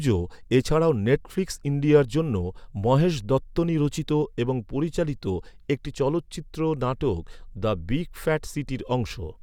এ ছাড়াও নেটফ্লিক্স ইন্ডিয়ার জন্য মহেশ দত্তনী রচিত এবং পরিচালিত একটি চলচ্চিত্র নাটক, দ্য বিগ ফ্যাট সিটির অংশ।